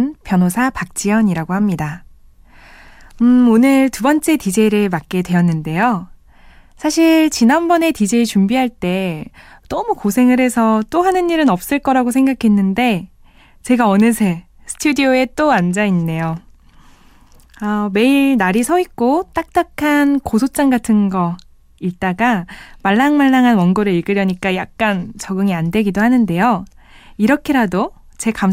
변호사 박지연이라고 합니다. 음, 오늘 두 번째 DJ를 맡게 되었는데요. 사실 지난번에 DJ 준비할 때 너무 고생을 해서 또 하는 일은 없을 거라고 생각했는데 제가 어느새 스튜디오에 또 앉아 있네요. 아, 매일 날이 서 있고 딱딱한 고소장 같은 거 읽다가 말랑말랑한 원고를 읽으려니까 약간 적응이 안 되기도 하는데요. 이렇게라도 제